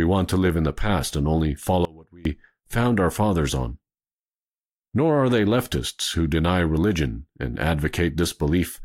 want to live in the past and only follow we found our fathers on. Nor are they leftists who deny religion and advocate disbelief,